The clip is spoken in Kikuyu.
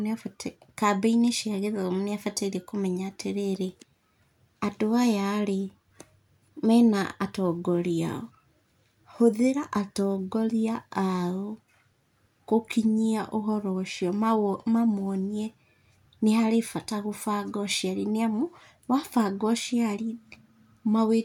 nĩ abatiĩ, kambĩ-inĩ cia gĩthomo nĩ abatiĩre kũmenya atĩ rĩrĩ, andũ aya rĩ, mena atongoria? Hũthĩra atongoria ao gũkinyia ũhoro ũcio manoonie nĩ harĩ bata gũbanga ũciari. Nĩ amu, wabanga ũciari